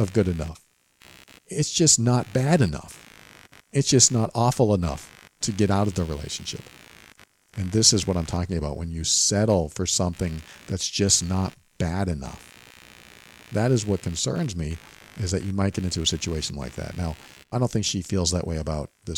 of good enough. It's just not bad enough. It's just not awful enough to get out of the relationship. And this is what I'm talking about when you settle for something that's just not bad enough. That is what concerns me is that you might get into a situation like that. Now, I don't think she feels that way about this